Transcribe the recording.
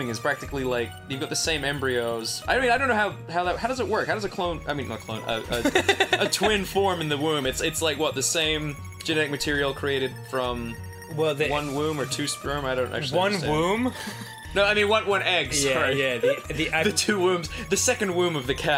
is practically like you've got the same embryos. I mean, I don't know how, how that, how does it work? How does a clone, I mean, not clone, a, a, a twin form in the womb? It's, it's like, what, the same genetic material created from well, the, one womb or two sperm? I don't actually One understand. womb? No, I mean one one egg. Yeah, sorry. yeah. The the, I, the, two wombs, the second womb of the cow.